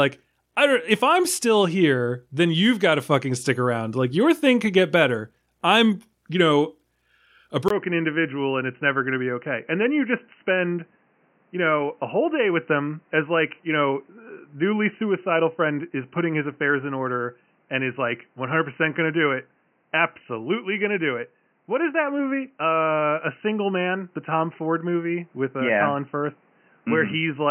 like, I don't. If I'm still here, then you've got to fucking stick around. Like your thing could get better. I'm, you know, a broken individual, and it's never going to be okay. And then you just spend, you know, a whole day with them as like, you know, newly suicidal friend is putting his affairs in order and is like 100% going to do it. Absolutely going to do it. What is that movie? Uh, a single man, the Tom Ford movie with uh, yeah. Colin Firth, where mm-hmm. he's